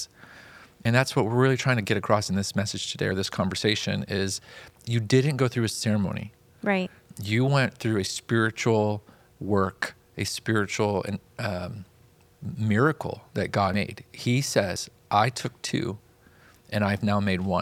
And that's what we're really trying to get across in this message today or this conversation is you didn't go through a ceremony. Right. You went through a spiritual work, a spiritual um, miracle that God made. He says, I took two and I've now made one.